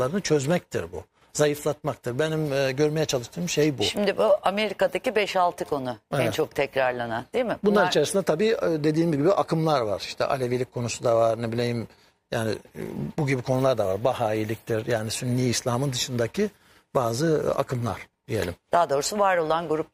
çözmektir bu zayıflatmaktır. Benim e, görmeye çalıştığım şey bu. Şimdi bu Amerika'daki 5-6 konu evet. en çok tekrarlanan değil mi? Bunlar, Bunlar içerisinde tabii e, dediğim gibi akımlar var. İşte Alevilik konusu da var ne bileyim yani e, bu gibi konular da var. Bahayiliktir yani Sünni İslam'ın dışındaki bazı e, akımlar diyelim. Daha doğrusu var olan gruplar